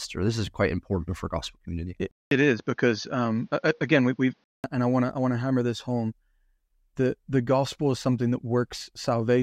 This is quite important for gospel community. it, it is because um, again, we, have and, and I want to I want to hammer this home. The the gospel is something that works salvation